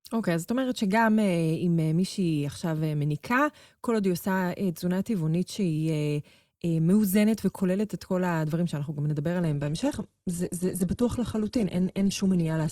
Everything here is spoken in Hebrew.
אוקיי, okay, אז זאת אומרת שגם אה, אם uh, uh, מישהי עכשיו uh, מניקה, כל עוד היא עושה uh, תזונה טבעונית שהיא uh, uh, מאוזנת וכוללת את כל הדברים שאנחנו גם נדבר עליהם בהמשך, זה, זה, זה בטוח לחלוטין, אין, אין שום מניעה